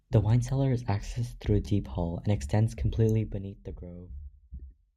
The wine cellar is accessed through Deep Hall, and extends completely beneath the Grove.